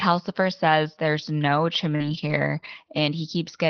Calcifer says there's no chimney here and he keeps